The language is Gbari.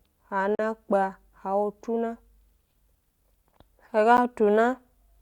ha na kpa ha wo tuna, he ga tuna,